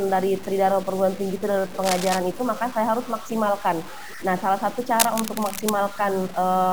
dari Tridharma perguruan tinggi itu dari pengajaran itu maka saya harus maksimalkan. Nah, salah satu cara untuk maksimalkan uh,